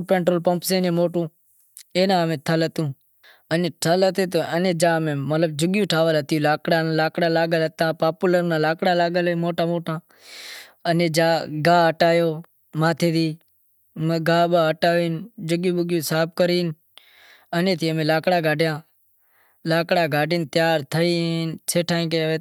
پمپ سے بھی موٹو اے ناں ٹھاول ہتیں لاکڑاں ریں جھگیاں ٹھاول ہتیں، گاہ ہٹایو گاہ باہ ہٹائے جھگیوں صاف کرے انیں لاکڑا کاڈھیا لاکڑا کاڈے تیار تھے